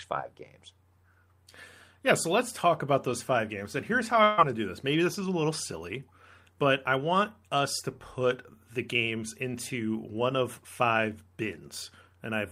five games. Yeah, so let's talk about those five games. And here's how I want to do this. Maybe this is a little silly, but I want us to put the games into one of five bins. And I've